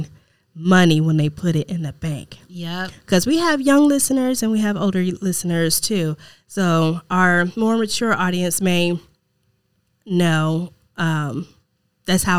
money when they put it in the bank. Yep. Because we have young listeners and we have older listeners too. So our more mature audience may know um, that's how